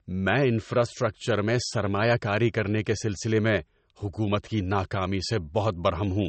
میں انفراسٹرکچر میں سرمایہ کاری کرنے کے سلسلے میں حکومت کی ناکامی سے بہت برہم ہوں۔